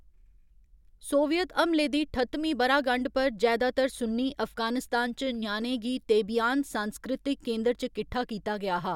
Soviet हमले दी ठत्तमीं ब'रा गंढ पर जैदातर सुन्नी अफगानिस्तान च ञ्याणें गी तेबियान सांस्कृतिक केंद्र च किट्ठा कीता गेआ हा।